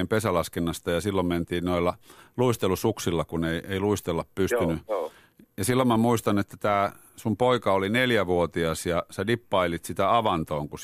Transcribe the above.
pesälaskennasta ja silloin mentiin noilla luistelusuksilla, kun ei, ei luistella pystynyt. Joo, joo. Ja silloin mä muistan, että tämä sun poika oli neljävuotias ja sä dippailit sitä avantoon, kun